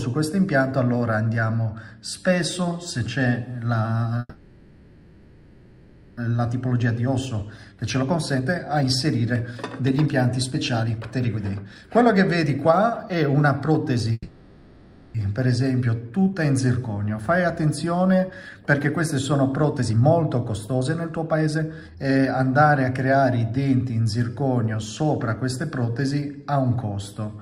su questo impianto, allora andiamo spesso, se c'è la, la, tipologia di osso che ce lo consente, a inserire degli impianti speciali pterigoidei. Quello che vedi qua è una protesi, per esempio, tutta in zirconio. Fai attenzione perché queste sono protesi molto costose nel tuo paese e andare a creare i denti in zirconio sopra queste protesi ha un costo.